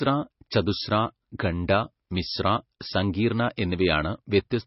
ചതുസ്ര, ഖണ്ഡ, മിശ്ര, സങ്കീർണ എന്നിവയാണ് വ്യത്യസ്ത